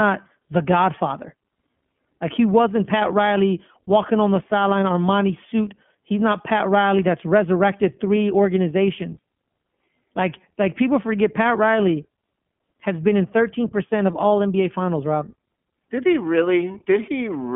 not the Godfather. Like he wasn't Pat Riley walking on the sideline Armani suit. He's not Pat Riley that's resurrected three organizations. Like like people forget Pat Riley has been in 13% of all NBA finals, Rob. Did he really? Did he